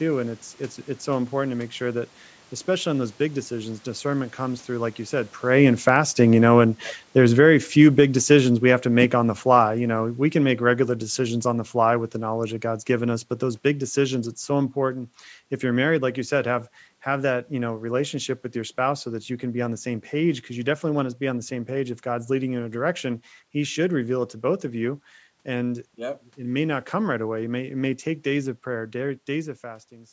too. And it's it's it's so important to make sure that, especially on those big decisions, discernment comes through, like you said, pray and fasting. You know, and there's very few big decisions we have to make on the fly. You know, we can make regular decisions on the fly with the knowledge that God's given us, but those big decisions, it's so important. If you're married, like you said, have have that you know relationship with your spouse so that you can be on the same page because you definitely want to be on the same page if god's leading you in a direction he should reveal it to both of you and yep. it may not come right away it may, it may take days of prayer days of fasting